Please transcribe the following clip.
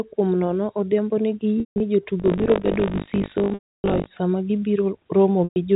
kuom nono, Odhiambo nigi yie ni jotugo biro bedo gi siso loch sama gibiro romo gi